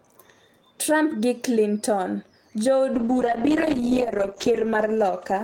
Trump gi Clinton: Jood bura biro yiero ker mar Loka